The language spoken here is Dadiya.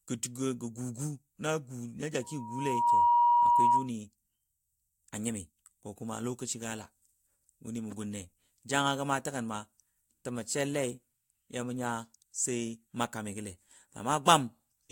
gə gugu na jaki go gulai to akwai juni a nyimi ko kuma lokaci ga la wuni mu gunnei, janga gə ma ya mu nya ma kamami gə